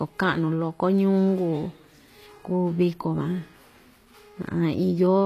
kaꞌnu loko ñuu kuu kuu viko van iin